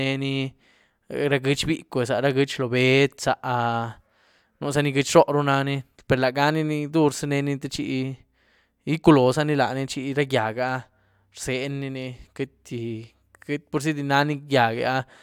ztïéneni ra g'uex bicwé, ra g'uex loóh beéd, zá nuzani g'uex ró ru nani, per lagani dur zaneni techi iculoò zaní laní, techi ra gyiag áh rzeny ni ní, queity-queity purzi di nani gyiagéh áh